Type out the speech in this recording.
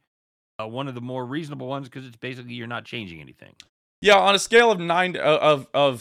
uh, one of the more reasonable ones because it's basically you're not changing anything. Yeah, on a scale of nine uh, of of